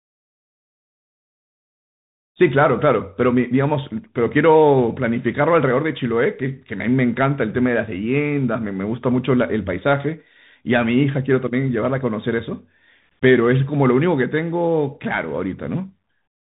Sí, claro, claro, pero mi- digamos, pero quiero planificarlo alrededor de Chiloé, que, que a mí me encanta el tema de las leyendas, me, me gusta mucho la- el paisaje, y a mi hija quiero también llevarla a conocer eso, pero es como lo único que tengo claro ahorita, ¿no?